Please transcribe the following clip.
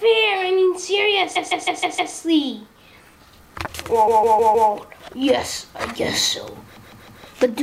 fair. I mean, seriously. Well, yes, I guess so. But do